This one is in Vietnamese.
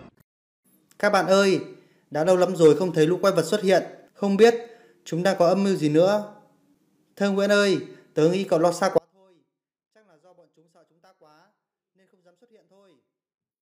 Các bạn ơi, đã lâu lắm rồi không thấy lũ quái vật xuất hiện, không biết chúng đang có âm mưu gì nữa. Thơ Nguyễn ơi, tớ nghĩ cậu lo xa quá